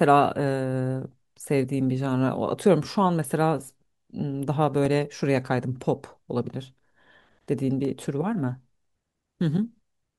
mesela e, sevdiğim bir janra o- atıyorum şu an mesela m, daha böyle şuraya kaydım pop olabilir dediğin bir tür var mı? Hı hı.